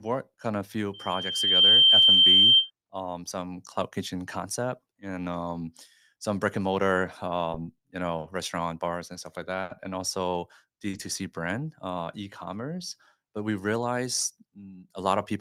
worked on a few projects together, F&B, um, some cloud kitchen concept, and um, some brick and mortar, um, you know, restaurant, bars, and stuff like that, and also D2C brand, uh, e-commerce, but we realized mm, a lot of people